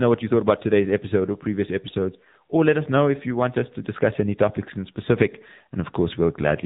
know what you thought about today's episode or previous episodes, or let us know if you want us to discuss any topics in specific. And of course, we'll gladly